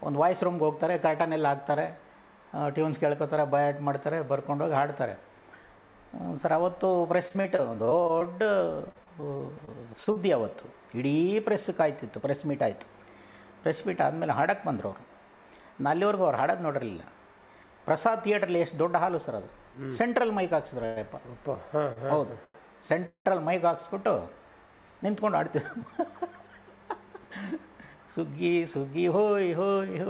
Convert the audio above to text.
ಒಂದು ವಾಯ್ಸ್ ರೂಮ್ಗೆ ಹೋಗ್ತಾರೆ ಕರ್ಟನ್ ಎಲ್ಲ ಹಾಕ್ತಾರೆ ಟ್ಯೂನ್ಸ್ ಕೇಳ್ಕೊತಾರೆ ಬಯಾಟ್ ಮಾಡ್ತಾರೆ ಬರ್ಕೊಂಡೋಗಿ ಹಾಡ್ತಾರೆ ಸರ್ ಅವತ್ತು ಪ್ರೆಸ್ ಮೀಟ್ ದೊಡ್ಡ ಸುದ್ದಿ ಅವತ್ತು ಇಡೀ ಪ್ರೆಸ್ ಕಾಯ್ತಿತ್ತು ಪ್ರೆಸ್ ಮೀಟ್ ಆಯಿತು ಪ್ರೆಸ್ ಮೀಟ್ ಆದಮೇಲೆ ಹಾಡಕ್ಕೆ ಬಂದರು ಅವರು ನಾನು ಅಲ್ಲಿವರೆಗೂ ಅವ್ರು ಹಾಡೋದು ನೋಡಿರಲಿಲ್ಲ ಪ್ರಸಾದ್ ಥಿಯೇಟ್ರಲ್ಲಿ ಎಷ್ಟು ದೊಡ್ಡ ಹಾಲು ಸರ್ ಅದು ಸೆಂಟ್ರಲ್ ಮೈಕ್ ಹಾಕ್ಸಿದ್ರು ಯಪ್ಪ ಹೌದು ಸೆಂಟ್ರಲ್ ಮೈಕ್ ಹಾಕ್ಸ್ಬಿಟ್ಟು ನಿಂತ್ಕೊಂಡು ಆಡ್ತಿದ್ರು ಸುಗ್ಗಿ ಸುಗ್ಗಿ ಹೋಯ್ ಹೋಯ್